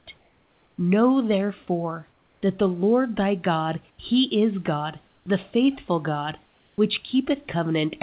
Know therefore that the Lord thy God, he is God, the faithful God, which keepeth covenant and